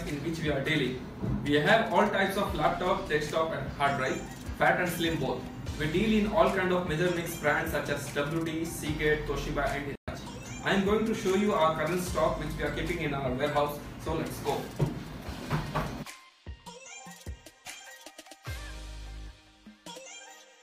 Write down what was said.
in which we are dealing. We have all types of laptop, desktop and hard drive, fat and slim both. We deal in all kind of major mix brands such as WD, Seagate, Toshiba and Hitachi. I am going to show you our current stock which we are keeping in our warehouse, so let's go.